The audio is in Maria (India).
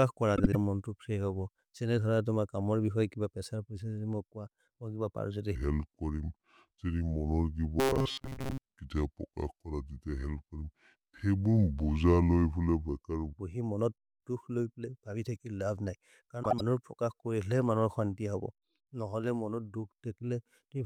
कोन दिदे मन् त्रुप् से हो बो। सेनेत् हल दोम कमोर् भि है किबर् पे असार् पो जदे मोक्व। मनोर् किबर् परो जदे हेल्को रिम्। जरि मनोर् किबर् असे दुक् किछ्य पोकक् कोन दिदे हेल्को रिम्। थेबुन् बुज लैभुले बकर् बो हि मनोर् दुक् लैभुले भबि ते किले लब्नै। कन् मनोर् पोकक् कोरे ले मनोर् खन् ति हबो। नोह्ले मनोर् दुक् ते किले